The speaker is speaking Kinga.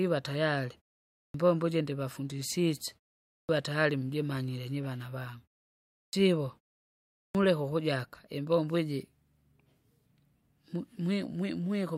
ndiva tayari, imbombo iji ndivafundisisye mwiva tayari mujimanyire nyivana vangu, sivo muleke ukujaka imbombo iji, mwi- mwi- mwi- mwiko